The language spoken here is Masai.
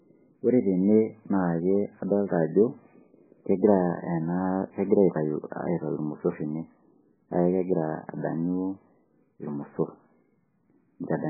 Ore tene, nake adolta ajo, kegirai aitayu irmosor tene. Na kegira adanyu irmosor. Kegira